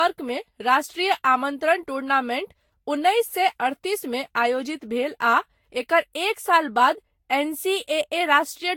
न्यूयॉर्कमे राष्ट्रीय आमन्त्रण टूर्नामेण्ट उन्नैस सए अड़तिसमे आयोजित भेल आ एकर एक साल बाद एन.सी.ए.ए. राष्ट्रीय